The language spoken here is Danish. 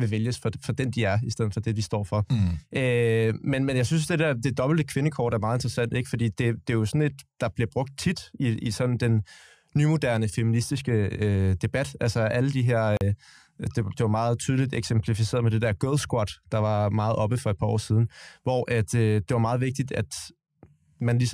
vil vælges for, for den, de er, i stedet for det, de står for. Mm. Øh, men, men jeg synes, det der det dobbelte kvindekort er meget interessant, ikke? fordi det, det er jo sådan et, der bliver brugt tit i, i sådan den nymoderne feministiske øh, debat. Altså alle de her... Øh, det, det var meget tydeligt eksemplificeret med det der girl squat, der var meget oppe for et par år siden, hvor at, øh, det var meget vigtigt, at man ligesom